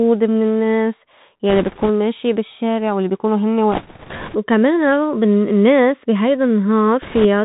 من النّاس يعني بتكون ماشية بالشّارع والّي بي كونوا هنّي. وكمانَ ب- النّاس بي هيدا النهار فيا